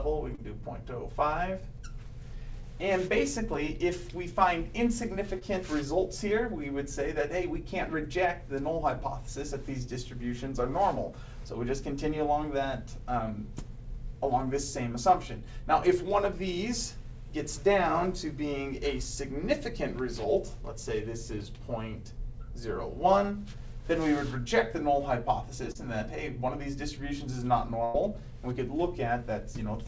level. We can do 0.05. And basically, if we find insignificant results here, we would say that, hey, we can't reject the null hypothesis that these distributions are normal. So we just continue along that, um, along this same assumption. Now, if one of these gets down to being a significant result, let's say this is 0.01, then we would reject the null hypothesis and that, hey, one of these distributions is not normal. And we could look at that you know,